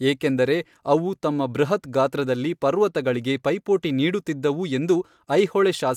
ಏಕೆಂದರೆ ಅವು ತಮ್ಮ ಬೃಹತ್ ಗಾತ್ರದಲ್ಲಿ ಪರ್ವತಗಳಿಗೆ ಪೈಪೋಟಿ ನೀಡುತ್ತಿದ್ದವು ಎಂದು ಐಹೊಳೆ